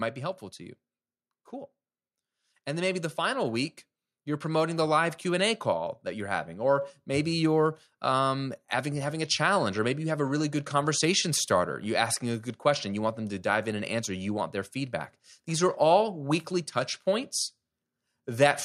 might be helpful to you. Cool. And then maybe the final week, you're promoting the live q&a call that you're having or maybe you're um, having, having a challenge or maybe you have a really good conversation starter you asking a good question you want them to dive in and answer you want their feedback these are all weekly touch points that